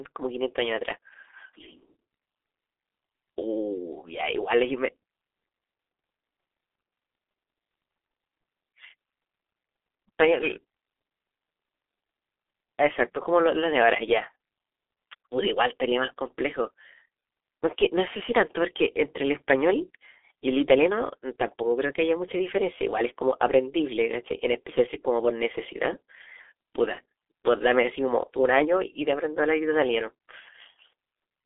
como 500 años atrás, uh, ya, igual, ahí me- pa- Exacto, como lo, lo de ahora, ya. Puta, igual estaría más complejo. Aunque no sé si tanto, porque entre el español y el italiano mm, tampoco creo que haya mucha diferencia. Igual es como aprendible, ¿cachai? En especial si es como por necesidad. Puta, pues dame así como un año y te aprendo a hablar italiano.